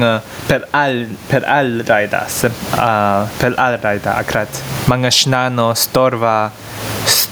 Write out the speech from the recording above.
per all per all raidas uh, per all raida akrat många snano storva Storva Kamuska. ス